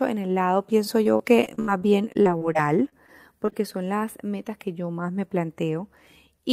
en el lado, pienso yo que más bien laboral, porque son las metas que yo más me planteo,